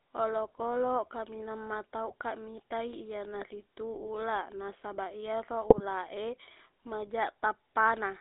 Olokkoloq kaminang matauqkaq mitai iyanaritu ulaq nasabaq iyero ulaq e majaq tappana